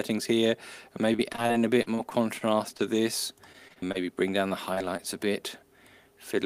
settings here and maybe add in a bit more contrast to this maybe bring down the highlights a bit fiddle